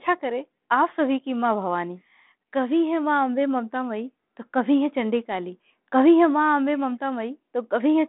रक्षा करे आप सभी की माँ भवानी कभी है माँ अम्बे ममता मई तो कभी है चंडी काली कभी है माँ अम्बे ममता मई तो कभी है